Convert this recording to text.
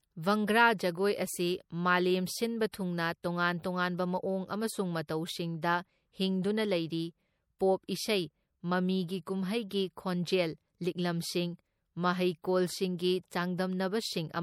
ꯚꯪꯒ꯭ꯔꯥ ꯖꯒꯣꯏ ꯑꯁꯤ ꯃꯥꯂꯦꯝ ꯁꯤꯟꯕ ꯊꯨꯡꯅ ꯇꯣꯉꯥꯟ ꯇꯣꯉꯥꯟꯕ ꯃꯑꯣꯡ ꯑꯃꯁꯨꯡ ꯃꯇꯧꯁꯤꯡꯗ ꯍꯤꯡꯗꯨꯅ ꯂꯩꯔꯤ ꯄꯣꯞ ꯏꯁꯩ, ꯃꯃꯤꯒꯤ ꯀꯨꯝꯍꯩꯒꯤ ꯈꯣꯟꯖꯦꯜ ꯂꯤꯛꯂꯝꯁꯤꯡ, ꯃꯍꯩꯀꯣꯜꯁꯤꯡꯒꯤ ꯆꯥꯡꯗꯝꯅꯕꯁꯤꯡ